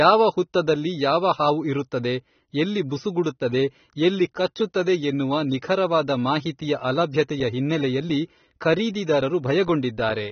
ಯಾವ ಹುತ್ತದಲ್ಲಿ ಯಾವ ಹಾವು ಇರುತ್ತದೆ, ಎಲ್ಲಿ ಬುಸುಗುಡುತ್ತದೆ, ಎಲ್ಲಿ ಕಚ್ಚುತ್ತದೆ ಎನ್ನುವ ನಿಖರವಾದ ಮಾಹಿತಿಯ ಅಲಭ್ಯತೆಯ ಹಿನ್ನೆಲೆಯಲ್ಲಿ ಖರೀದಿದಾರರು ಭಯಗೊಂಡಿದ್ದಾರೆ.